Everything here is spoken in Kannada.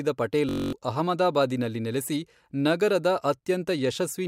ಪಟೇಲರು ಅಹಮದಾಬಾದಿನಲ್ಲಿ ನೆಲೆಸಿ, ನಗರದ ಅತ್ಯಂತ ಯಶಸ್ವಿ